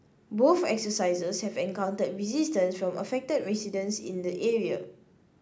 both exercises have encountered resistance from affected residents in the area